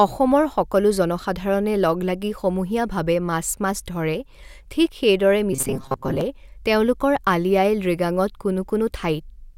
অসমৰ সকলো জনসাধাৰণে লগ লাগি সমূহীয়াভাৱে মাছ মাছ ধৰে ঠিক সেইদৰে মিছিংসকলে তেওঁলোকৰ আলি আঃয়ে লৃগাঙত কোনো কোনো ঠাইত